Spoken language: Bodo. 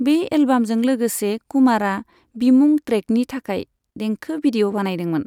बे एलबामजों लोगोसे कुमारा बिमुं ट्रेकनि थाखाय देंखो भिडिय' बानायदोंमोन।